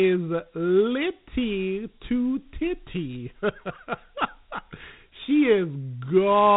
is litty to titty. she is gone.